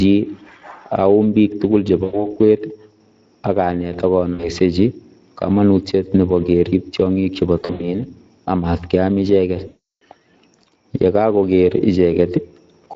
aum biik tuguul chebo kokwet ii akaneet akanaisechii kamanutiet nebo keriip tiangiik chebo tumiin ii amat keyam ichegeet, ye kagogeer ichegeet ii